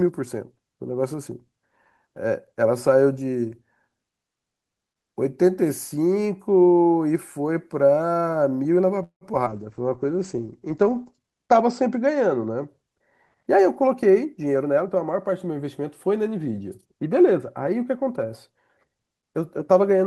mil por cento. Um negócio assim. É, ela saiu de oitenta e cinco e foi pra mil e lá vai porrada. Foi uma coisa assim. Então, tava sempre ganhando, né? E aí eu coloquei dinheiro nela, então a maior parte do meu investimento foi na Nvidia. E beleza, aí o que acontece? Eu, eu tava ganhando